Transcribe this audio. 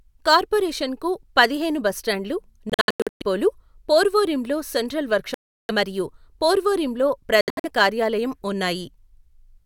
కార్పొరేషన్కు పదిహేను బస్టాండ్లు, నాలుగు డిపోలు, పోర్వోరిమ్లో సెంట్రల్ వర్క్షాప్ మరియు పోర్వోరిమ్లో ప్రధాన కార్యాలయం ఉన్నాయి.